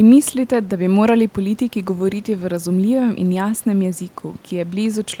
mislite, da bi morali politiki govoriti v razumljivem in jasnem jeziku, ki je blizu